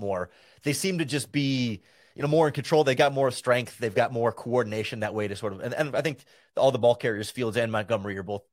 more, they seem to just be, you know, more in control. They got more strength. They've got more coordination that way to sort of, and, and I think all the ball carriers, Fields and Montgomery, are both